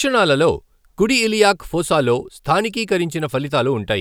లక్షణాలలో కుడి ఇలియాక్ ఫోసాలో స్థానికీకరించిన ఫలితాలు ఉంటాయి.